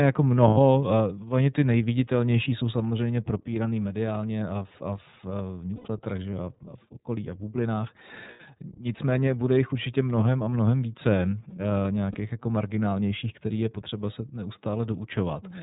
je jako mnoho, eh, oni ty nejviditelnější jsou samozřejmě propíraný mediálně a v, a v, eh, v že? A, a v okolí a v bublinách. Nicméně bude jich určitě mnohem a mnohem více, nějakých jako marginálnějších, který je potřeba se neustále doučovat. Mhm.